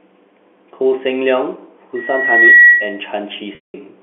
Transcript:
Koh Seng Leong Hussein Haniff and Chan Chee Seng